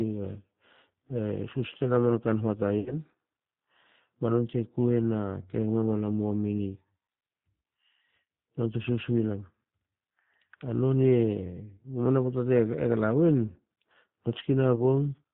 e susta na mankan hoata yen ba nonte kuina na wamini nonte soasoa milam. A noni e mamana poata te egla wen non tski a bong